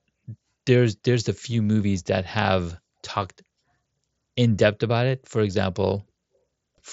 there's there's a few movies that have talked in depth about it. For example,